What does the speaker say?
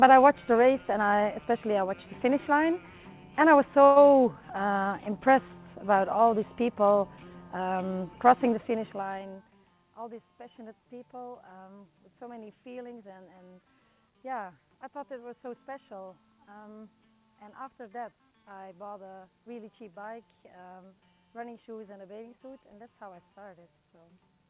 but I watched the race and I, especially I watched the finish line. And I was so impressed about all these people um, crossing the finish line, all these passionate people um, with so many feelings and, and, yeah, I thought it was so special. Um, and after that, I bought a really cheap bike, um, running shoes and a bathing suit, and that's how I started. So.